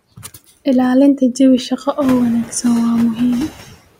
Ilaalinta jawi shaqo oo wanaagsan waa muhiim.